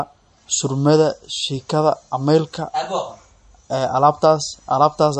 surmadha, shikadha ama amelka ee alabtas